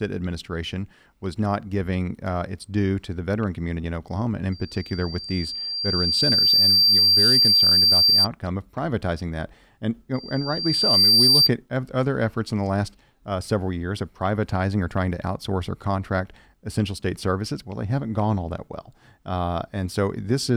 administration was not giving uh, its due to the veteran community in Oklahoma, and in particular with these veteran centers, and you know very concerned about the outcome of privatizing that, and you know, and rightly so. I mean, we look at other efforts in the last uh, several years of privatizing or trying to outsource or contract essential state services. Well, they haven't gone all that well. Uh, and so this is